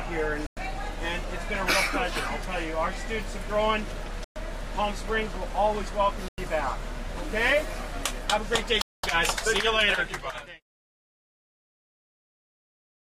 here, and, and it's been a real pleasure. I'll tell you, our students have grown. Palm Springs will always welcome you back. Okay? Have a great day, guys. See you later.